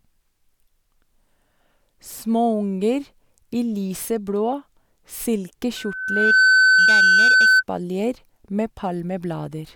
Småunger i lyseblå silkekjortler danner espalier med palmeblader.